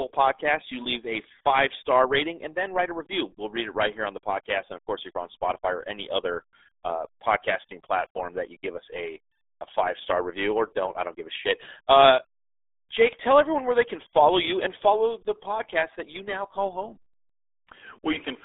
Podcasts, you leave a five star rating and then write a review. We'll read it right here on the podcast. And of course, if you're on Spotify or any other uh, podcasting platform, that you give us a a five star review or don't. I don't give a shit. Uh, Jake, tell everyone where they can follow you and follow the podcast that you now call home. Well, you can